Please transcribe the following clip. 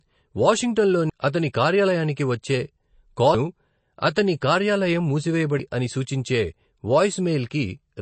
వాషింగ్టన్లోని అతని కార్యాలయానికి వచ్చే కాల్స్ను అతని 'కార్యాలయం మూసివేయబడింది' అని సూచించే వాయిస్మెయిల్కి